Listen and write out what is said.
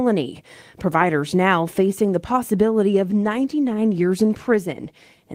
felony. Providers now facing the possibility of 99 years in prison, and